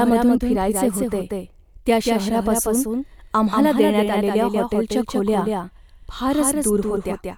शहरामधून फिरायचे होते त्या शहरापासून आम्हाला देण्यात आलेल्या हॉटेलच्या खोल्या फारच दूर होत्या,